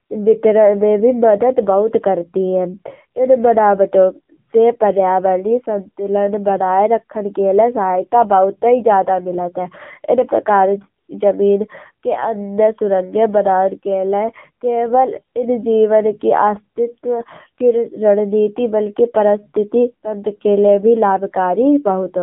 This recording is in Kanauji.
पुनर्वितरण में भी मदद बहुत करती हैं। इन बनावटो से पर्यावरणीय संतुलन बनाए रखन के लेय सहायता बहुताई ज्यादा मिलत है। इन प्रकार जमीन के अंदर सुरंगे बनाऊन के लेय। केवल इन जीव्न की आस्तित्व की रणनीति बल्कि परिस्थिति तंत्र के लिए भी लाभकारी बहुत होत।